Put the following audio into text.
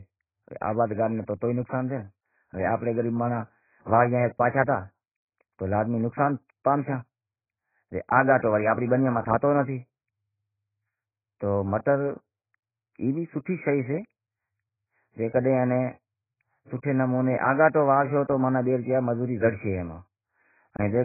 آبادگار ناں تو نقصان سے۔ ہے آنپڑے کن واہیاں پاشاٹا تو لازمی نقشان باندشاں، اے آگاٹو تو آنپڑی بنیاں میں تھاتو نتھی۔ تو مٹر ای سوٹھی شے سے جیکڈنہں ایئے ناں آگاٹو ہواہوشو تو بئے روپیا مزوری زڑشے ائیں